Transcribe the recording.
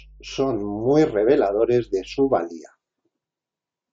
son muy reveladores de su valía.